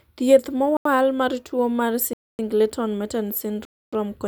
thieth mowal mar tuo mar Singleton Merten syndrome